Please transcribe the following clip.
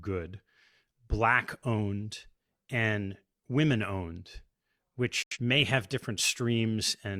good, black owned and women owned, which may have different streams and